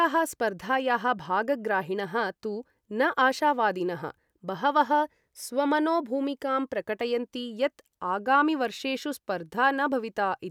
स्पर्धायाः भागग्राहिणः तु न आशावादिनः, बहवः स्वमनोभूमिकां प्रकटयन्ति यत् आगामिवर्षेषु स्पर्धा न भविता इति।